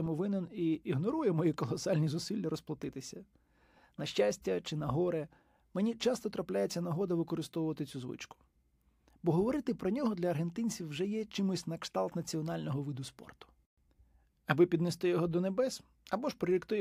йому винен, і ігнорує мої колосальні зусилля розплатитися. На щастя чи на горе, мені часто трапляється нагода використовувати цю звичку. Бо говорити про нього для аргентинців вже є чимось на кшталт національного виду спорту. Аби піднести його до небес або ж прирікти